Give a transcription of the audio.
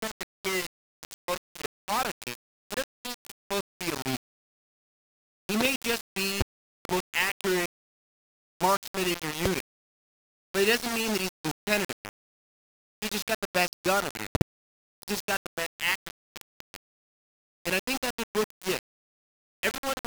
because a kid is supposed to be a prodigy that doesn't mean that he's supposed to be a leader. He may just be the most accurate marksman in your unit, but it doesn't mean that he's a lieutenant of your unit. He's just got the best gun of your unit. He's just got the best accuracy on your unit. And I think that's what Brooksy is. Everyone will